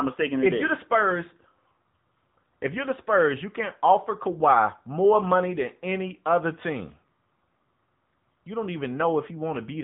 mistaken, if is. you're the Spurs, if you're the Spurs, you can offer Kawhi more money than any other team. You don't even know if you want to be